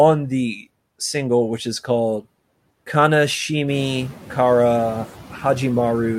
on the single, which is called Kanashimi Kara Hajimaru